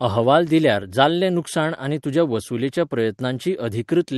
अहवाल दिल्यार जाल्लें लुकसाण आनी तुज्या वसुलेच्या प्रयत्नांची अधिकृत